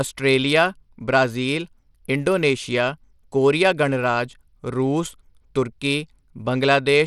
Australia, Brazil, Indonesia, Korea ਗਣਰਾਜ, ਰੂਸ, ਤੂਰਕੀ, ਬੰਗਲਾ ਦੇਸ਼,